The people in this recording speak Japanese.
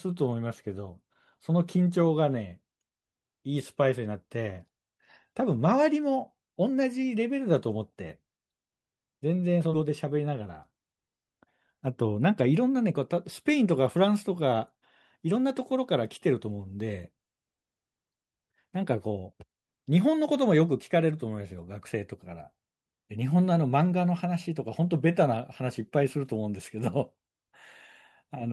すると思いますけど、その緊張がね、いいスパイスになって、多分周りも同じレベルだと思って、全然そ語で喋りながら、あとなんかいろんなね、こうたスペインとかフランスとか、いろんなところから来てると思うんで、なんかこう、日本のこともよく聞かれると思いますよ、学生とかから。で日本のあの漫画の話とか、ほんとベタな話いっぱいすると思うんですけど、あ